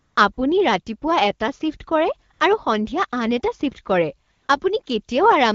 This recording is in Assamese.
আপুনি ৰাতিপুৱা এটা শ্বিফ্ট কৰে আৰু সন্ধিয়া আন এটা শ্বিফ্ট কৰে! আপুনি কেতিয়াও আৰাম